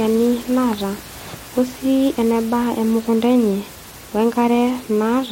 iropiani naata o sii eneba emukunda enye, wenkare naata